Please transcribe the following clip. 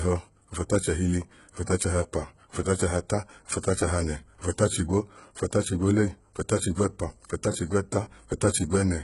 ofẹtachẹhili ofẹtachahaapa ofẹtachahata ofẹtachahanẹ ofẹtachahanẹ ofẹtachigwo ofẹtachigwolei ofẹtachigwẹẹpa ofẹtachigwẹẹta ofẹtachigwẹẹnẹ